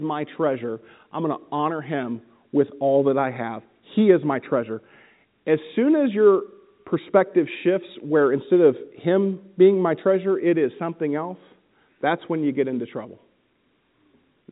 my treasure. I'm going to honor him with all that I have. He is my treasure. As soon as your perspective shifts, where instead of him being my treasure, it is something else, that's when you get into trouble.